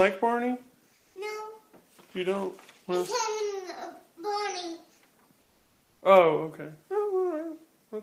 like Barney? No. You don't? Well. Oh, okay. Oh, all right. What's